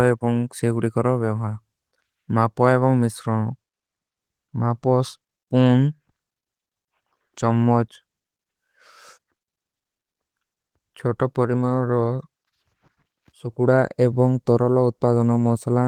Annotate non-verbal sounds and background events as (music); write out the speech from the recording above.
ଏପଂଗ ସେଗରୀକର ଵ୍ଯାଖ୍ଯାନ ମାପୋ। ଏପଂଗ ମିଶ୍ରଣ ମାପୋ ସୁପୁନ ଚମ୍ମଜ। (hesitation) ଛୋଟୋ ପରିମାର ରୋ ସୁକୁଡା ଏପଂଗ ତରଲୋ ଉତ୍ପାଦନ ମସଲା।